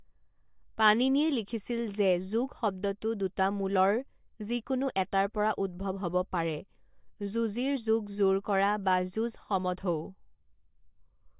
পাণিনিয়ে লিখিছিল যে যোগ শব্দটো দুটা মূলৰ যিকোনো এটাৰ পৰা উদ্ভৱ হ'ব পাৰে যোজিৰ যোগ যোৰ কৰা বা যোজ সমধৌ।